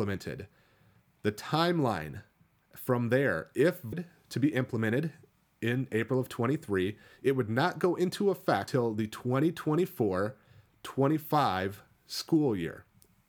implemented. The timeline from there, if voted to be implemented in April of 23, it would not go into effect until the 2024 25 school year